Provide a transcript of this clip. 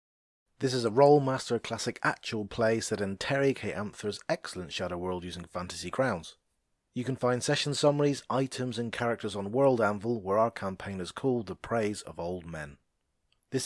This is a Rolemaster Classic actual play set in Terry K. Amthor's excellent Shadow World using Fantasy Grounds. You can find session summaries, items, and characters on World Anvil, where our campaign is called The Praise of Old Men. This